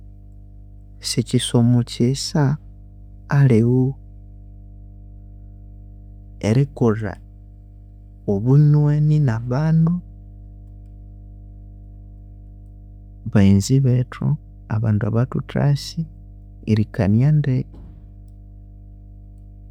Sikisomo kisa alhiryo erikolha obunywani na baghezi bethu,